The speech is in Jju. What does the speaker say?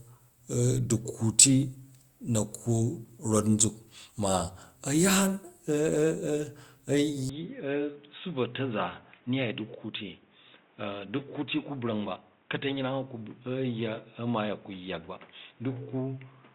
du̱kkwu ti na kkwu rot nzuk, ma a ya, a su boo ta̱za u̱ du̱kkwu ti, du̱kkwu ti ku bra̱ng ba, ka̱ta̱nyrang a̱ maai a̱ ku yyak ba, du̱kkwu